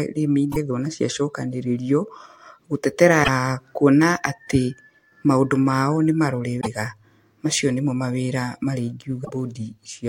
arĩmi ciagethwo na ciacokanĩrĩrio. Gũtetera kuona atĩ, maũndũ mao nĩ marore wega. Macio nĩmo mawĩra marĩa ingiuga bũndi cia